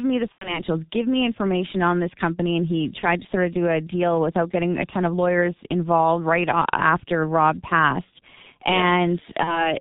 me the financials, give me information on this company. And he tried to sort of do a deal without getting a ton of lawyers involved right after Rob passed. And yeah. uh,